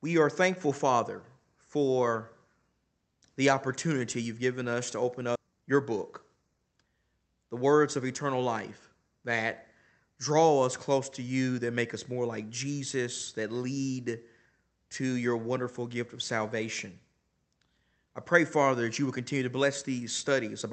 We are thankful, Father, for the opportunity you've given us to open your book, the words of eternal life that draw us close to you, that make us more like Jesus, that lead to your wonderful gift of salvation. I pray, Father, that you will continue to bless these studies